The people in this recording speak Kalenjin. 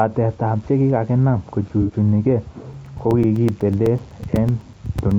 Ratetab chekikakinam kocbuchunikei kokikitelel eng